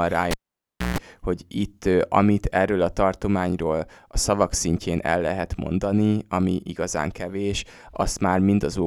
rájön hogy itt, ö, amit erről a tartományról a szavak szintjén el lehet mondani, ami igazán kevés, azt már mind az